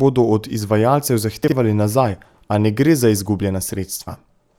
bodo od izvajalcev zahtevali nazaj, a ne gre za izgubljena sredstva.